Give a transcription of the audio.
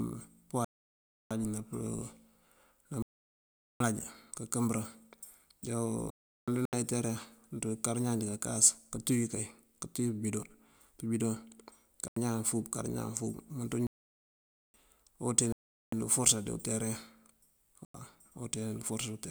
pëwáaj ná mënláaj kënkëmbëran yoo. Ţeendëna itereeŋ kar ñaan dí kankas, këntúuyi kay, këntúuyi pëbidoŋ kar ñaan fuk kar ñaan fuk umënţ wun unţeend und uforësa dí untereeŋ, unţeend und uforësa dí